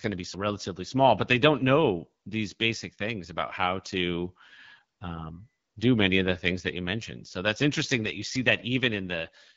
going to be relatively small, but they don't know these basic things about how to um, do many of the things that you mentioned. So that's interesting that you see that even in the